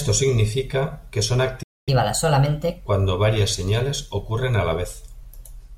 significa que son activadas solamente cuando varias señales ocurren a la vez.